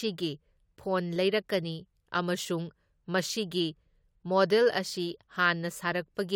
ꯑꯁꯤꯒꯤ ꯐꯣꯟ ꯂꯩꯔꯛꯀꯅꯤ ꯑꯃꯁꯨꯡ ꯃꯁꯤꯒꯤ ꯃꯣꯗꯦꯜ ꯑꯁꯤ ꯍꯥꯟꯅ ꯁꯥꯔꯛꯄꯒꯤ